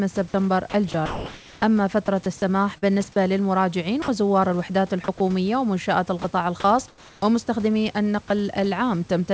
من سبتمبر الجاري أما فترة السماح بالنسبة للمراجعين وزوار الوحدات الحكومية ومنشآت القطاع الخاص ومستخدمي النقل العام تمتد